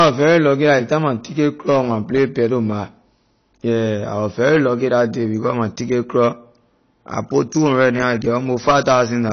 was very lucky la ley time my ticket cross when I play bettomax yeah I was very lucky day because my ticket cross I put two hundred then I get almost five thousand